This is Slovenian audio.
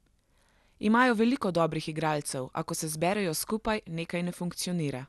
Imajo veliko dobrih igralcev, a ko se zberejo skupaj, nekaj ne funkcionira.